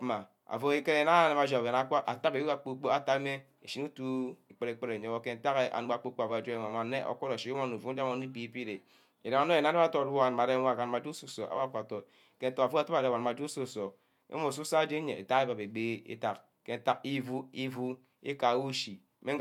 mma agube ikere nna ashi ouen ago atteh kpor-kpork agameh ushini shugo ke-ntagha ke ukpe be joi wor onor ufu je nu ibi-birch iganan nned anor dot wor aguma aje ke ususor awa aku adot ke wor aje usu sor. ameh usu aje nyeah abbe beh itah je igbi itat ke ntack ifu efu igama ushi